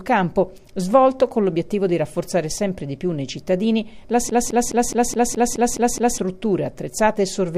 campo, svolto con l'obiettivo di rafforzare sempre di più nei cittadini la strutture attrezzate e